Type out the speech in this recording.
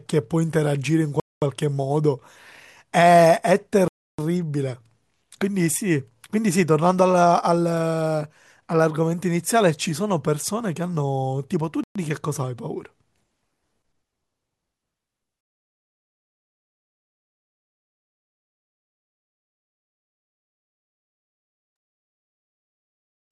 che può interagire in qualche modo, è, è terribile. Quindi sì, quindi sì, tornando alla- al- all'argomento iniziale, ci sono persone che hanno, tipo, tu di che cosa hai paura?